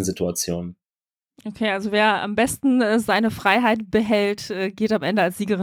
Situationen. Okay, also wer am besten äh, seine Freiheit behält, äh, geht am Ende als Siegerin